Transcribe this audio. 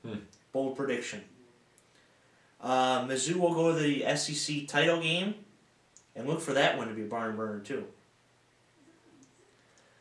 Hmm. Bold prediction. Uh, Mizzou will go to the SEC title game, and look for that one to be a barn burner too.